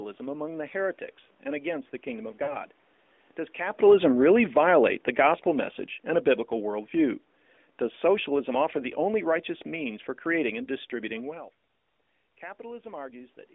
among the heretics and against the kingdom of God. Does capitalism really violate the gospel message and a biblical worldview? Does socialism offer the only righteous means for creating and distributing wealth? Capitalism argues that